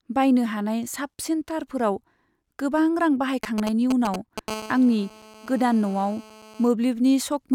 बायनो हानाय साबसिन तारफोराव गोबां रां बाहायखांनायनि उनाव आंनि गोदान न'आव मोब्लिबनि शक